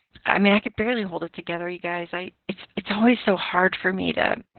I mean, I could barely hold it together, you guys. I, it's, it's always so hard for me to,